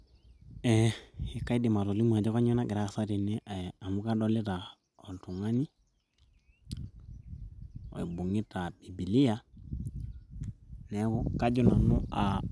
eh, kaidim atolimu ajo kanyio nagira aasa tene amu kadolita oltung'ani oibung'ita bibilia neeku kajo nanu uh,